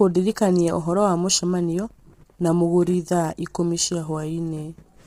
kũndirikania ũhoro wa mũcemanio na mũgũri thaa ikũmi cia hwaĩinĩ